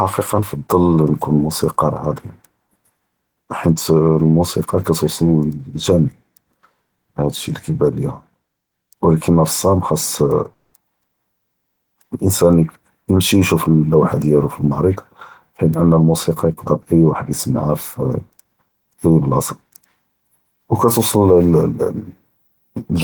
אלחקיקה נפדל נכון מוסיקאר עצ’ים, בחית אלמוסיקאר כתיווסל ג’אם האד שי כאיבאן ליהא, ו לאכן, אלרסאם ח’ס לאנסאן ימשי ישוף אללוח’ה דיאלו פי אלמע’רב, בחית ענדנא אלמוסיקא יבקא אִי וחד יסמעהא פי אִי בלאצה, ו כתווסל